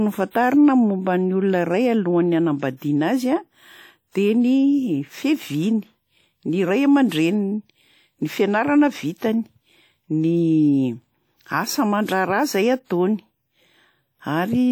fantarina momba ny olona ray alohan'ny hanambadiana azy a de ny fiaviany, ny ray aman-dreniny, ny fianarana vitany, ny asa aman-draharaha zay ataony, ary